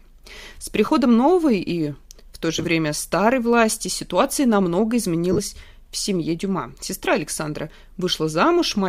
С приходом новой и в то же время старой власти ситуация намного изменилась в семье Дюма. Сестра Александра вышла замуж, мать